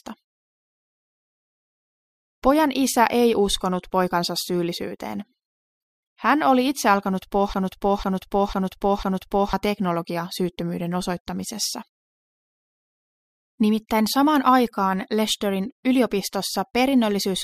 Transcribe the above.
Pojan isä ei uskonut poikansa syyllisyyteen. Hän oli itse alkanut pohtia, DNA-teknologia syyttömyyden osoittamisessa. Nimittäin samaan aikaan Leicesterin yliopistossa perinnöllisyyslääkäri